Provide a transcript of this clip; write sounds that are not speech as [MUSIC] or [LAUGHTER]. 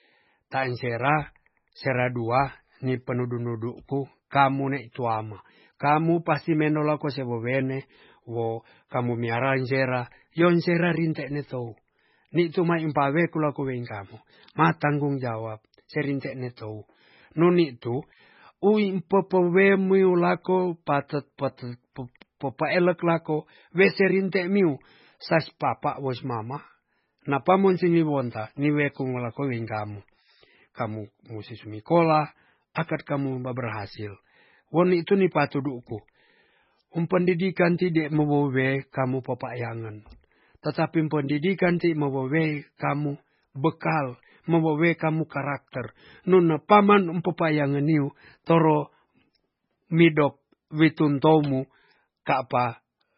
Tansera sera dua ni penudu-nudu ku kamu ne tuama kamu pasti menolak ko se wowene wo kamu miarai zera yonzera rinte ne tou ni tu mai pawei kulo kuweng kamu matanggung jawab serin te ne tou nuni tu uwi popowem wiulako [UNINTELLIGIBLE] popa elok lako wc rinte miu sas papa wes mama napa musti nir wonta ni wekung malawin kamu kamu musi sumikolah akat kamu baberhasi woli tu partu du'ko umpendidikan tide mowowe kamu pepa'yangen tetapi pendidikan ti mewowei kamu bekal mewowei kamu karakter nuna paman pepayange niu toro midop witun toumu kapa